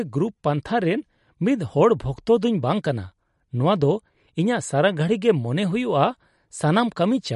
group ᱯᱟᱱᱛᱷᱟ ᱨᱮᱱ ᱢᱤᱫ ᱦᱚᱲ ᱵᱷᱚᱠᱛᱚ ᱫᱩᱧ ᱵᱟᱝ ᱠᱟᱱᱟ ; ᱱᱚᱶᱟ ᱫᱚ ᱤᱧᱟᱹᱜ ᱥᱟᱨᱟ ᱜᱷᱟᱲᱤ ᱜᱮ ᱢᱚᱱᱮ ᱦᱩᱭᱩᱜᱼᱟ ᱥᱟᱱᱢ ᱠᱟᱹᱢᱤ